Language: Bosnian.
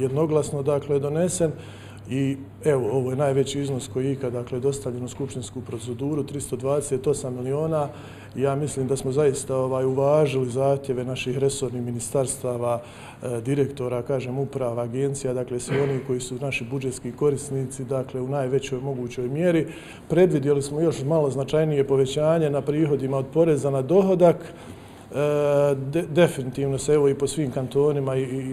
jednoglasno dakle je donesen, i evo, ovo je najveći iznos koji je ikad dakle, dostavljen u skupštinsku proceduru, 328 miliona. Ja mislim da smo zaista ovaj, uvažili zahtjeve naših resornih ministarstava, e, direktora, kažem, uprava, agencija, dakle, svi oni koji su naši budžetski korisnici, dakle, u najvećoj mogućoj mjeri. Predvidjeli smo još malo značajnije povećanje na prihodima od poreza na dohodak, E, definitivno se evo i po svim kantonima